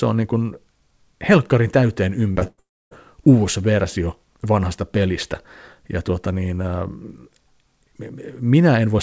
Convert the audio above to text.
on niin kuin helkkarin täyteen ympätty uusi versio vanhasta pelistä. Ja tuota niin, äh, minä en voi